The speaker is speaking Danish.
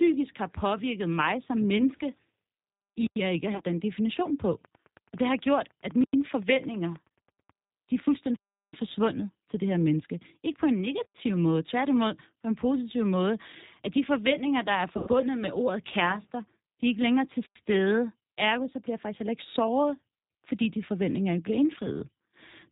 psykisk har påvirket mig som menneske, i at ikke have den definition på. Og det har gjort, at mine forventninger, de er fuldstændig forsvundet til det her menneske. Ikke på en negativ måde, tværtimod på en positiv måde. At de forventninger, der er forbundet med ordet kærester, de er ikke længere til stede. Ergo så bliver jeg faktisk heller ikke såret, fordi de forventninger ikke bliver indfriet.